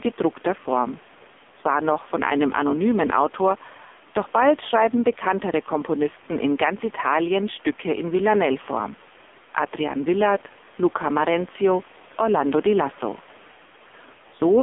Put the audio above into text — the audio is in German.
gedruckter Form. Zwar noch von einem anonymen Autor, doch bald schreiben bekanntere Komponisten in ganz Italien Stücke in Villanellform. Adrian Willard, Luca Marenzio, Orlando di Lasso. So